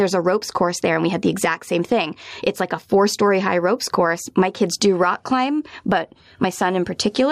there's a ropes course there, and we had the exact same thing. It's like a four story high ropes course. My kids do rock climb, but my son in particular